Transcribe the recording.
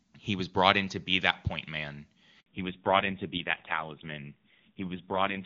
He was brought in to be that point man. He was brought in to be that talisman he was brought in